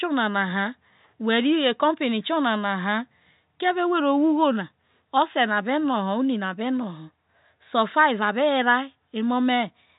tio nana ha whe re ecompine tio nana ha ko ere who ro wo ugho na ose na be no ho oni na be no ho, so fa evabe weria emo me